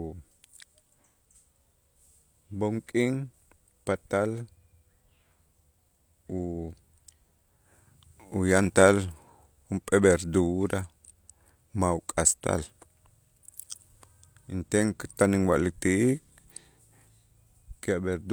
b'oon k'in patal u- uyantal junp'ee verdura ma' uk'astal inten kät'an inwa'lik ti'ij que a verdura